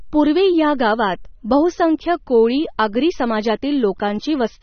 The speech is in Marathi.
पुर्वी ह्या गावात बहुसंख्य कोळी आगरी समाजातील लोकांची वस्ती